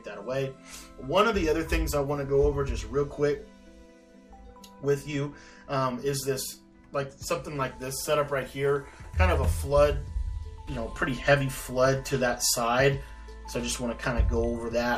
that away. One of the other things I want to go over just real quick with you um, is this, like something like this setup right here, kind of a flood, you know, pretty heavy flood to that side. So I just want to kind of go over that